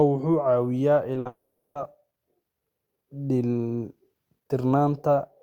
wuxuu caawiyaa dheelitirnaanta